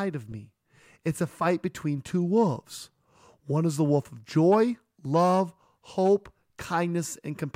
of me. It's a fight between two wolves. One is the wolf of joy, love, hope, kindness, and